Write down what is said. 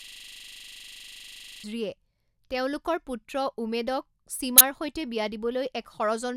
গুজৰিয়ে তেওঁলোকৰ পুত্ৰ উমেদক চীমাৰ সৈতে বিয়া দিবলৈ এক ষড়যন্ত্ৰৰ